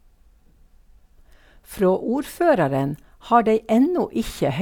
Frå ordføraren har dei enno ikkje